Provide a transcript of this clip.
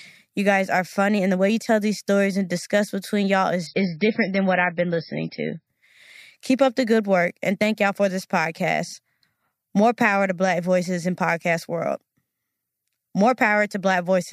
You guys are funny, and the way you tell these stories and discuss between y'all is, is different than what I've been listening to. Keep up the good work, and thank y'all for this podcast. More power to Black voices in podcast world. More power to Black voices